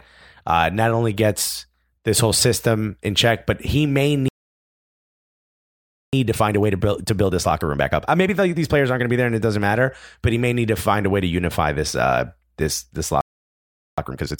uh, not only gets this whole system in check, but he may need to find a way to build to build this locker room back up. Uh, maybe the, these players aren't going to be there, and it doesn't matter. But he may need to find a way to unify this uh, this this locker room because